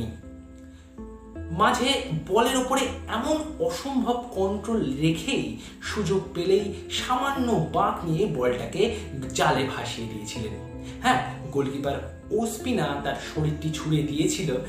মাঝে বলের ওপরে এমন অসম্ভব কন্ট্রোল রেখেই সুযোগ পেলেই সামান্য বাঁক নিয়ে বলটাকে জালে ভাসিয়ে দিয়েছিলেন হ্যাঁ গোলকিপার ওসপিনা তার শরীরটি ছুঁড়ে দিয়েছিল